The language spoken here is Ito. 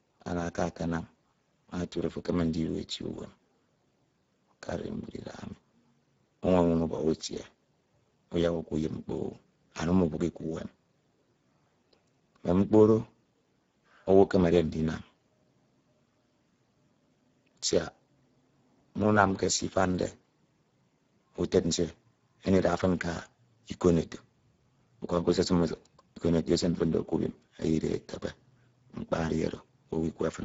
ama aka akanam mak otud do ekeme ndidu eti uwem, unwewin ubọk utie, uyaka ukuyip mkpo owu andumubihi ke uwem mme mkpo do owu ekemede ndinam siak munam ke s'ifande, utid nsie enyem ndida fin nka ikoneto, nkọm ekpesesim ikoneto esin fin do k'ubim edibe ekebe mkpa edi oro, owh ikwe fin